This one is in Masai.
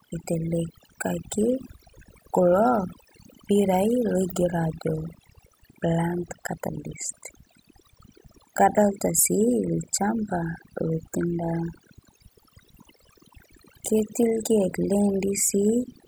etelekaki kulo pirai loigero ajo plant catalyst kadolita sii olchamba lotii ndaa ketii sii ndizii